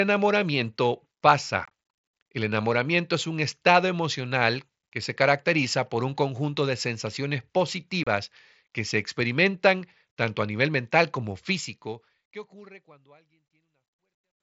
enamoramiento pasa. El enamoramiento es un estado emocional que se caracteriza por un conjunto de sensaciones positivas que se experimentan tanto a nivel mental como físico, que ocurre cuando alguien tiene una fuerte